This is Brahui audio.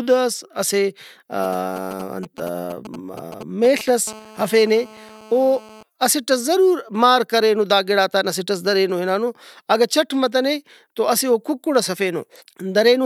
ئس اسہ میل ئس ہرفینے او اسٹ ئس ضرور مار کرینو دا گڑاتان اسٹ ئس درینو ہنانو اگہ چٹ متنے تو اسہ او کُکڑ ئس ہرفینو درینو